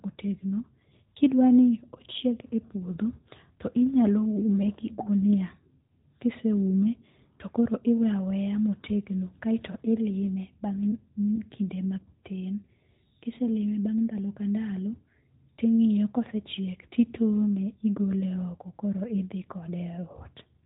tegno, kidwa ni ochieg e puodho, to inyalo ume gi ogunia. Kise ume to koro iweyo aweya motedgo kaeto ilime bang. kinde matin. Kiselime bang. ndalo ka ndalo ting. iyo kosechiek titong.e igole oko koro idhi kode ot.